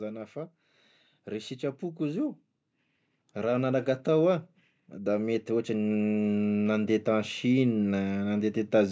zany aho, fa re ny sitrapoko izy io, raha nanan-katao ah da mety ohatra nande ta Chine, nande ta